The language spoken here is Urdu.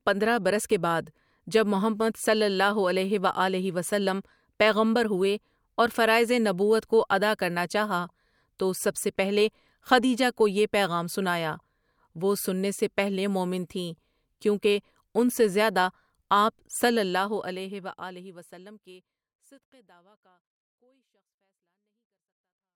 پندرہ برس کے بعد جب محمد صلی اللہ علیہ و آلہ و سلم پیغمبر ہوئے اور فرائض نبوت کو ادا کرنا چاہا تو سب سے پہلے خدیجہ کو یہ پیغام سنایا وہ سننے سے پہلے مومن تھیں، کیونکہ ان سے زیادہ آپ صلی اللہ علیہ و آلہ و سلم کے صدق دعویٰ کا کوئی شخص فیصلہ نہیں کر سکتا تھا۔